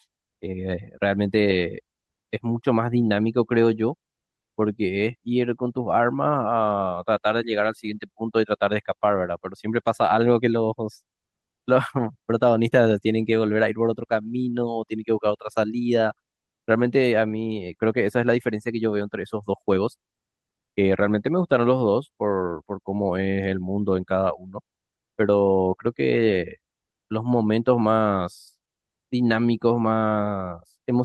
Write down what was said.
eh, realmente es mucho más dinámico, creo yo, porque es ir con tus armas a tratar de llegar al siguiente punto y tratar de escapar, ¿verdad? Pero siempre pasa algo que los, los protagonistas tienen que volver a ir por otro camino, o tienen que buscar otra salida. Realmente a mí eh, creo que esa es la diferencia que yo veo entre esos dos juegos, que realmente me gustaron los dos por, por cómo es el mundo en cada uno pero creo que los momentos más dinámicos, más